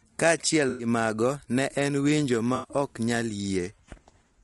Kaachiel mago, ne en winjo ma ok nyal yie.